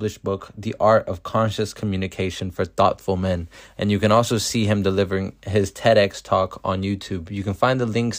book, The Art of Conscious Communication for Thoughtful Men. And you can also see him delivering his TEDx talk on YouTube. You can find the links